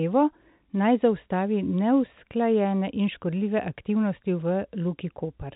naj zaustavi neusklajene in škodljive aktivnosti v Luki Koper.